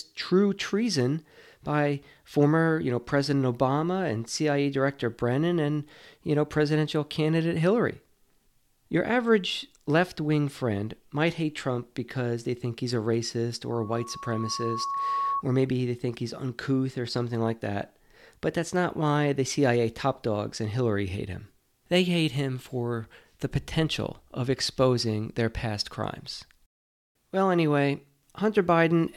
true treason by former, you know, President Obama and CIA Director Brennan and, you know, presidential candidate Hillary. Your average left wing friend might hate Trump because they think he's a racist or a white supremacist, or maybe they think he's uncouth or something like that. But that's not why the CIA top dogs and Hillary hate him. They hate him for the potential of exposing their past crimes. Well, anyway, Hunter Biden